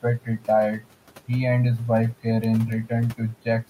retired, he and his wife Karen returned to